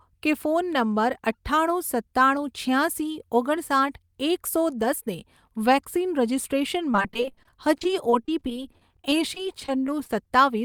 કે phone number અઠ્ઠાણું સત્તાણું છ્યાંશી ઓગણસાઠ એક સો દસને વેક્સિન રજિસ્ટ્રેશન માટે હજી ઓટીપી એંસી છન્નું સત્તાવીસ